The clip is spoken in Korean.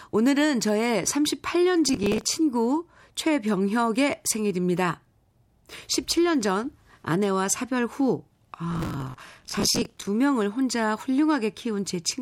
오늘은 저의 38년 지기 친구 최병혁의 생일입니다. 17년 전 아내와 사별 후, 아, 자식 두 명을 혼자 훌륭하게 키운 제